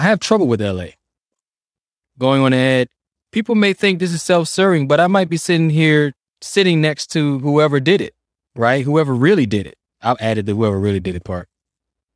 have trouble with LA. Going on ahead, people may think this is self serving, but I might be sitting here sitting next to whoever did it, right? Whoever really did it. I've added the whoever really did it part.